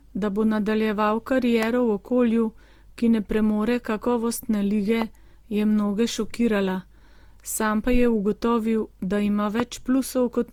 da bo nadaljeval kariero v okolju, ki ne premore kakovostne lige, je mnoge šokirala, sam pa je ugotovil, da ima več plusov kot